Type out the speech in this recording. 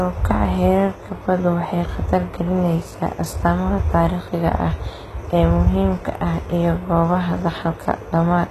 u kaca heerarka baddu waxay khatar gelinaysaa astaamaha taariikhiga ah ee muhiimka ah iyo goobaha dhaxalka